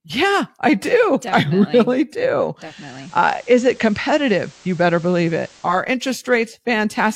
Yeah, I do. Definitely. I really do. Definitely. Uh, is it competitive? You better believe it. Are interest rates fantastic?